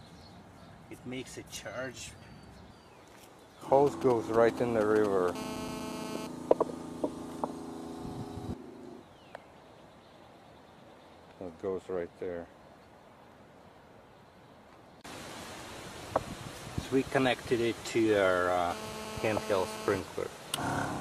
It makes a charge. Hose goes right in the river. It goes right there. we connected it to our uh, handheld sprinkler.